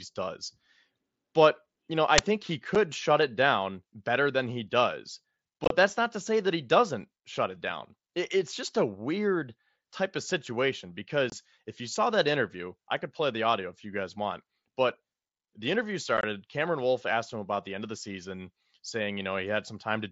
does. But, you know, I think he could shut it down better than he does. But that's not to say that he doesn't shut it down. It's just a weird type of situation because if you saw that interview, I could play the audio if you guys want. But the interview started. Cameron Wolfe asked him about the end of the season, saying, you know, he had some time to